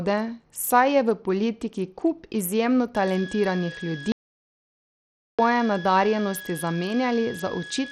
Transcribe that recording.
vode, saj je v politiki kup izjemno talentiranih ljudi, svoje nadarjenosti zamenjali za očitno